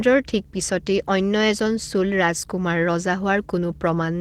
ঠিক পিছতেই অন্য এজন চোল ৰাজকুমাৰ ৰজা হোৱাৰ কোনো প্ৰমাণ